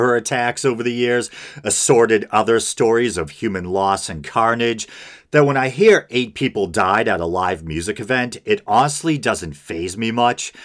attacks over the years, assorted other stories of human loss and carnage, that when I hear eight people died at a live music event, it honestly doesn't faze me much.